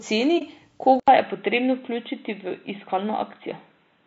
oceni, koga je potrebno vključiti v iskalno akcijo.